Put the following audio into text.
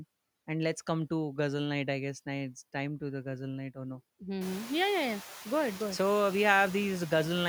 and let's come to Ghazal night. I guess now it's time to the Ghazal night or no? Mm-hmm. Yeah, yeah, yeah. Go ahead, go ahead. So we have these Ghazal